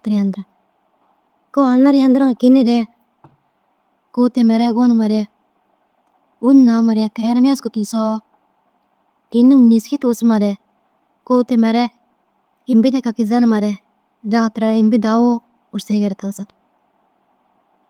yendirig. Kôwu hanna ru yendiriŋa kinnire kôwu te mire gonumare wîni naamare keyenum yesku tigisoo kînim nêski tigisimare kôwu te mire imbi deki kizenimare zaga tira ru imbi dahu u urusige na tigisig.